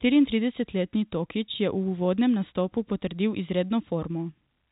Štiriintridesetletni Tokić je v uvodnem nastopu potrdil izredno formo.